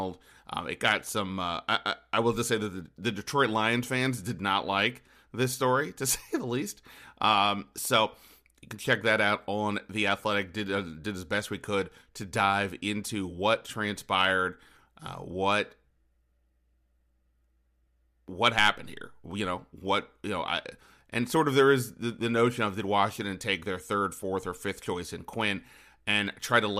Um, it got some. Uh, I, I, will just say that the, the, Detroit Lions fans did not like this story, to say the least. Um, so you can check that out on the Athletic. Did uh, did as best we could to dive into what transpired, uh, what what happened here. You know what you know. I and sort of there is the, the notion of did Washington take their third, fourth, or fifth choice in Quinn, and try to lay